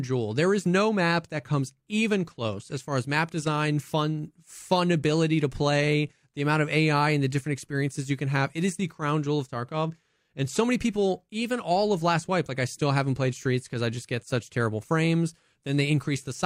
jewel. There is no map that comes even close as far as map design, fun, fun ability to play, the amount of AI and the different experiences you can have. It is the crown jewel of Tarkov. And so many people, even all of Last Wipe, like I still haven't played Streets because I just get such terrible frames. Then they increase the